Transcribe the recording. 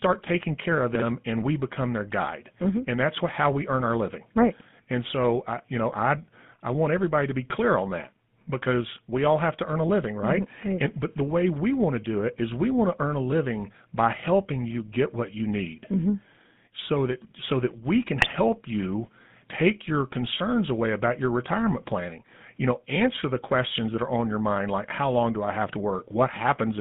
start taking care of them and we become their guide. Mm-hmm. And that's how we earn our living. Right. And so, I, you know, I I want everybody to be clear on that because we all have to earn a living, right? Mm-hmm. Right. And, but the way we want to do it is we want to earn a living by helping you get what you need. Mm-hmm so that so that we can help you take your concerns away about your retirement planning. You know, answer the questions that are on your mind like how long do I have to work? What happens